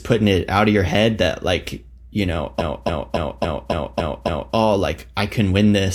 putting it out of your head that like you know, oh, like I can win this,